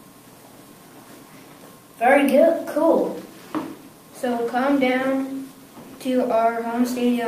Very good, cool. So come down to our home stadium